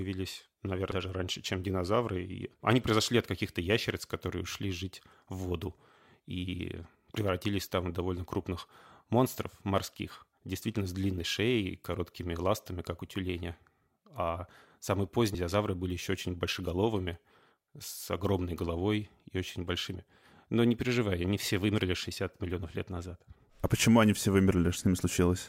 появились наверное, даже раньше, чем динозавры. И они произошли от каких-то ящериц, которые ушли жить в воду и превратились там в довольно крупных монстров морских, действительно с длинной шеей и короткими ластами, как у тюленя. А самые поздние плезиозавры были еще очень большеголовыми, с огромной головой и очень большими Но не переживай, они все вымерли 60 миллионов лет назад. А почему они все вымерли? Что с ними случилось?